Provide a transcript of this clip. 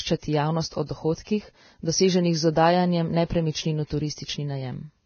obveščati javnost o dohodkih, doseženih z oddajanjem nepremičnin v turistični najem.